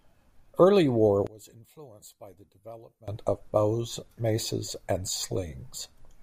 Early war was influenced by the development of bows, maces, and slings.